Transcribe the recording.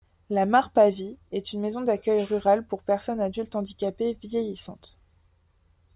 La marpahvie est une maison d’accueil rurale pour personnes adultes handicapées vieillissantes.